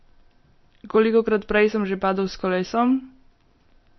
Kolikokrat prej sem že padel s kolesom?